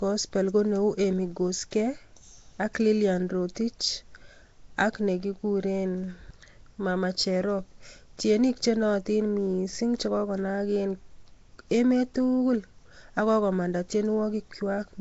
gospel ko neu Emmy Kosgei ak Lilian Rotich ak nekikuren mama Cherop, tienik che nootin mising che kokonaak en emet tugul ak kokomanda tienwogichwak